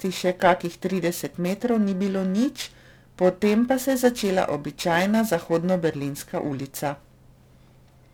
še kakih trideset metrov ni bilo nič, potem pa se je začela običajna zahodnoberlinska ulica.